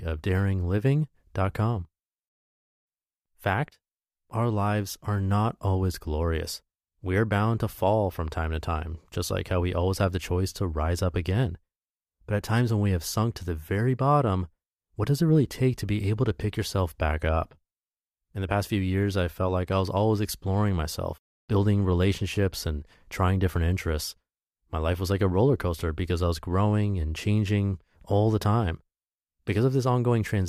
of daringliving.com. Fact Our lives are not always glorious. We are bound to fall from time to time, just like how we always have the choice to rise up again. But at times when we have sunk to the very bottom, what does it really take to be able to pick yourself back up? In the past few years, I felt like I was always exploring myself, building relationships, and trying different interests. My life was like a roller coaster because I was growing and changing all the time. Because of this ongoing